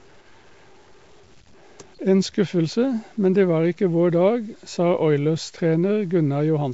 - En skuffelse , men det var ikke vår dag, sa Oilers-trener Gunnar